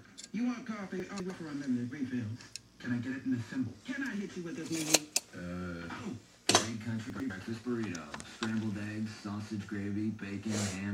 You want coffee? We offer unlimited refills. Can I get it in a symbol? Can I hit you with this menu? Uh, oh. Big country breakfast burrito. Scrambled eggs, sausage gravy, bacon, ham,